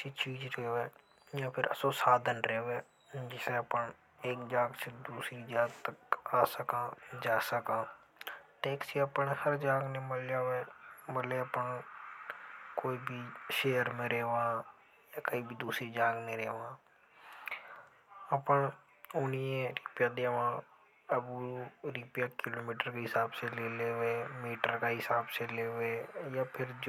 चीज है या फेर असो सादन रेवे जिसे अपन एक जाग से दूसरी जागे जा सका आ सका टैक्सी अपन है। हर जाग ने मल जावे भलाई अपन कोई भी शहर में रेवा या कई भी दूसरी जाग ने रेवा अपन ऊनी ये रुपया दवा अब ऊ रुपया किलोमीटर के हिसाब से लेले वे मीटर के हिसाब से ले लेवे या फिर।